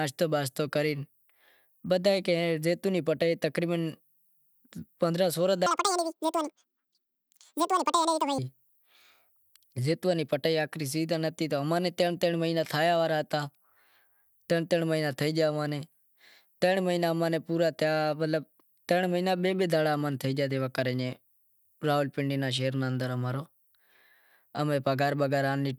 نانہی پیٹیاں ہتی یات کلاں نیں پانس کلاں نیں انیں توڑائی کرتا آنپڑو سندھڑی تھے گیو، چوسو، لنگڑو، سونارو ایوو مال جام ہتو باغ ماں، امیں سوناراں ری الگ پٹائی تھاتی سندھڑی نی الگ پٹائی تھاتی، چوسے نی الگ پٹائی تھاتی آن سنھڑی نی الگ تھاتی، ایوا نمونے الگ الگ پٹائی تھاتی، پانس سو کوئی ہات سو پیٹیوں مطلب ٹوٹل دہاڑی ماں بے گاڈیوں بھراجتیوں موٹیوں۔ کوئی